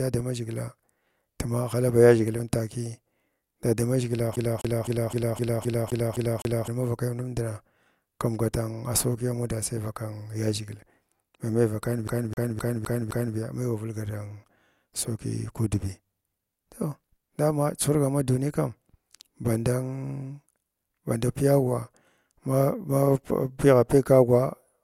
dadamaʒhgila tuma ghala ba yaʒhigilan takiya dadamaʒhigila manvakay numdana kum gata sanki anuda sai vaka ya ʒhigila, mai mai vakai biya mai wa vulgar sarki kuudbiyi toh dame chuhurga ma duniya kam banda banda piyagwa ma ha ma ba pigha pig kagwa